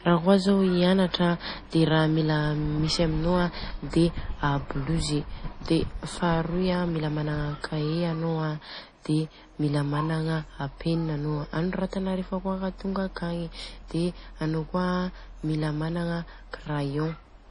Rakôa zaho hianatra an de ra mila misy amino an de blozy de faharoy an mila managna cahier anô an mila managna penina anô anoratanô rehefa Tonga akagny de anô kôa an. Mila managna crayon.